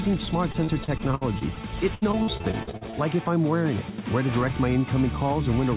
smart sensor technology. It knows things, like if I'm wearing it, where to direct my incoming calls, and when to